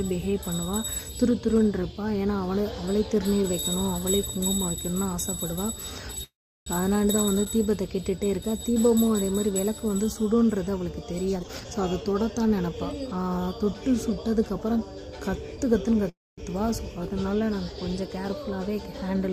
behave பண்ணுவாள் துரு துருன்றிருப்பாள் ஏன்னா அவளை அவளை திருநீர் வைக்கணும் அவளை குங்குமம் வைக்கணும்னு ஆசைப்படுவாள் அதனால தான் வந்து தீபத்தை கெட்டுகிட்டே இருக்கா தீபமும் அதே மாதிரி விளக்கு வந்து சுடுன்றது அவளுக்கு தெரியாது ஸோ அதை தொடத்தான் நினப்பாள் தொட்டு சுட்டதுக்கப்புறம் கற்று கற்றுன்னு கற்றுவா ஸோ அதனால் நாங்கள் கொஞ்சம் கேர்ஃபுல்லாகவே ஹேண்டில்